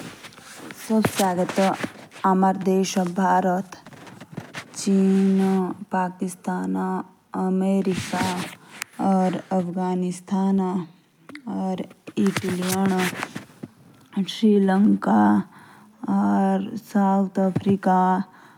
सबसे आगे एजो ए हमारो देख भारत। तबे चिन ए अमेरिका हो। अफगिंसत लिपि ओ श्रीलंका ए दक्षिण अफ़्रीका हो